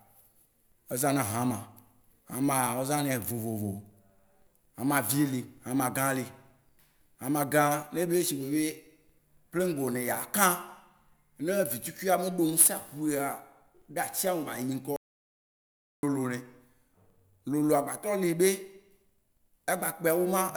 ezã na hãma. Hãmaa, wó zã nae vovovo. Hãma vi li, hãma gã li. Hãma gãa, ne enyi be shigbe be plingo yina eya kã, ne vitukuia me ɖo nusẽ apui ɖe atsia me baayi ŋkɔ lolo ɖe. Loloa gba trɔ li be agba kpe awu ema.